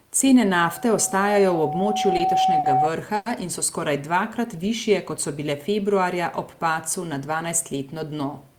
Cene nafte ostajajo v območju letošnjega vrha in so skoraj dvakrat višje, kot so bile februarja ob padcu na dvanajstletno dno.